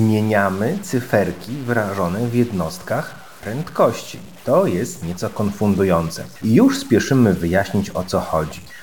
zmieniamy cyferki wyrażone w jednostkach prędkości. To jest nieco konfundujące. I już spieszymy wyjaśnić o co chodzi,